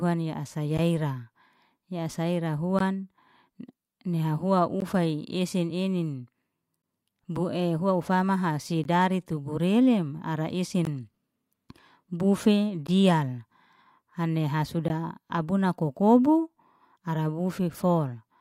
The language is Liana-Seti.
huan ya asya ai ra, ya saira huan, ni hahua ufay esen enin, bu'e hua ufa mah si dari tu berelem ara isin, boufe dial. haneha suda abuna kokobu, ara ufe fol